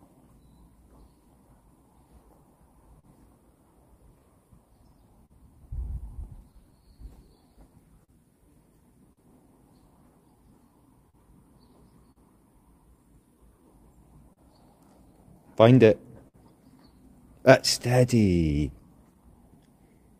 Find it. That's steady.